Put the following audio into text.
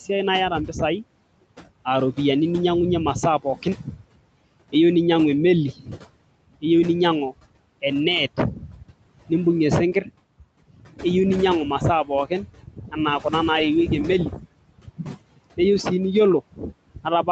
siai naa iyata impisai aa iropiyiani ninyiang'unyie imasaa pookin eyieui ninyiang'u e meli eyieu ninyiang'u e net nimbung'ie isinkirr eyieu ninyiang'u imasaa pookin anaa kuna naarewieki emeli neyieu sii niyiolo atapaashare